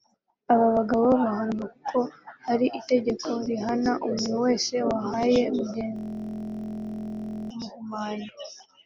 aba bagabo bahanwa kuko hari itegeko rihana umuntu wese wahaye mugenzi muhumanya